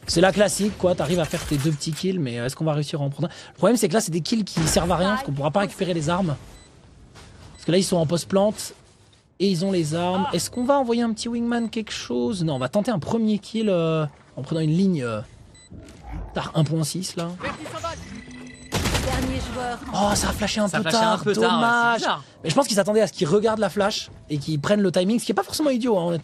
C'est la classique, quoi. T'arrives à faire tes deux petits kills, mais est-ce qu'on va réussir à en prendre un Le problème, c'est que là, c'est des kills qui servent à rien, parce qu'on pourra pas récupérer les armes. Parce que là, ils sont en post-plante et ils ont les armes. Ah. Est-ce qu'on va envoyer un petit wingman quelque chose Non, on va tenter un premier kill euh, en prenant une ligne. Euh, point 1.6 là. Oh, ça a flashé un, peu, tard, dommage. mais je pense qu'ils s'attendaient à ce qu'ils regardent la flash et qu'ils prennent le timing, ce qui est pas forcément idiot, hein, honnêtement.